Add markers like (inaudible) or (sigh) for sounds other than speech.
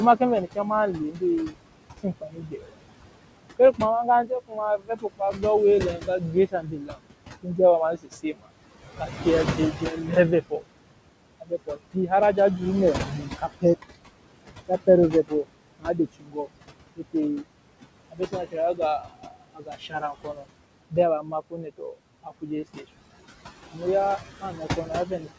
ma vɛ ma le mbe ma xsen kpam egyɛi ba kada kuma je kuma avɛpɔ ka dyɔ we elɛm ka gose mbi elaŋ ma ke gyɛp awa ma set eset ma á ka ti á je je le avɛpɔ avɛpɔ ti har á je á jut onet anyi ka pɛt sa pɛt ovɛpɔ á denci egoɔ bete ambe sana shaŋ aga (hesitation) shara kɔnɔ embe ba makpa onetɔ á fu je enstation mbe mu ya em'amɛkɔ nɔ á vɛ endeke